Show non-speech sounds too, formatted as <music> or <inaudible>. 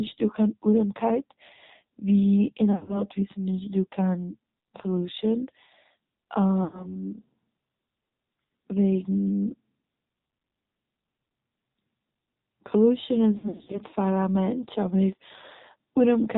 נישטא קיין ארעמקייט, ווי אין א וועלט וואס ס'איז נישטא קיין פאלושען <hesitation> וועגן, פאלושן איז נישט גוט פאר א מענטש אבער ארעמקייט